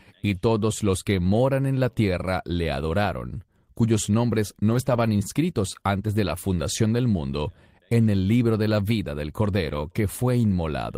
y todos los que moran en la tierra le adoraron cuyos nombres no estaban inscritos antes de la fundación del mundo en el libro de la vida del Cordero que fue inmolado.